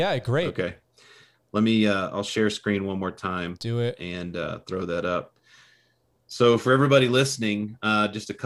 Yeah, great. Okay, let me. Uh, I'll share screen one more time. Do it and uh, throw that up. So for everybody listening, uh, just a